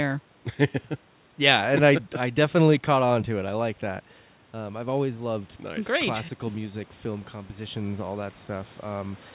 there. yeah, and I I definitely caught on to it. I like that. Um, I've always loved nice. classical music, film compositions, all that stuff. Um,